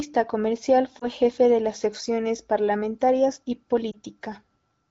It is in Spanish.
Comercial fue jefe de las secciones "Parlamentarias" y "Política".